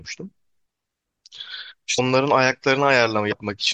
koymuştum. İşte onların ayaklarını ayarlama yapmak için